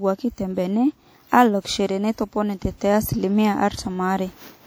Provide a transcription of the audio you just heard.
tembenne aalakishori netoponate te asilimia artam aare